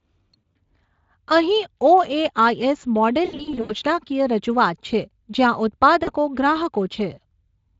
અહીં ઑએઆઇએસ મોડેલની યોજનાકીય રજૂઆત છે જ્યાં ઉત્પાદકો ગ્રાહકો છે.